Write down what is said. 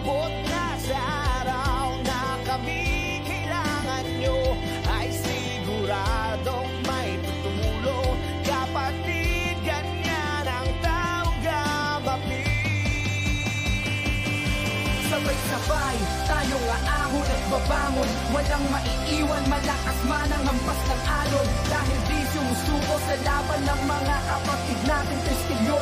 mababangon Walang maiiwan, malakas man ang hampas ng alon Dahil di sumusuko sa laban ng mga kapatid natin Testilyon,